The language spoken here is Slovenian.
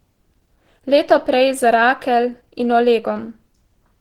Leto prej z Rakel in Olegom.